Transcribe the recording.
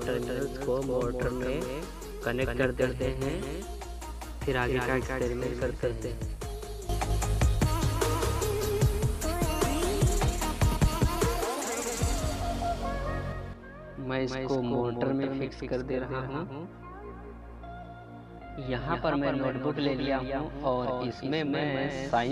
दोनों टर्मिनल्स को मोटर में कनेक्ट कर दे रहे हैं फिर आगे का एक्सपेरिमेंट करते हैं मैं इसको मोटर में फिक्स कर दे रहा हूँ यहाँ पर मैं नोटबुक ले लिया हूँ और इसमें मैं